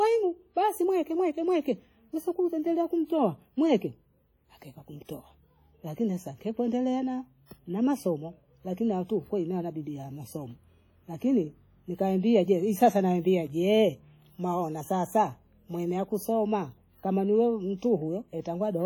mwanu, basi mweke mweke mweke, nsukuze endelea kumtoa nieke, akaeka kumtoa, lakini sa kipo endeleana na masomo lakini hatukuwa imara bibia amasomo, lakini nkawaambia je, hii sasa nawaambia jee? maana sasa mwana wa kusoma kama ni we mtuhu we itanguaba